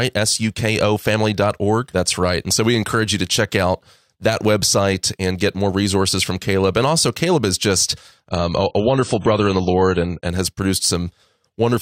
S U K O family.org. That's right. And so we encourage you to check out that website and get more resources from Caleb. And also, Caleb is just um, a, a, wonderful brother in the Lord and, and has produced some wonderful